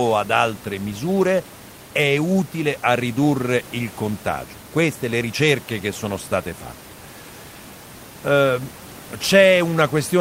ad altre misure è utile a ridurre il contagio. Queste le ricerche che sono state fatte. Uh, c'è una questione,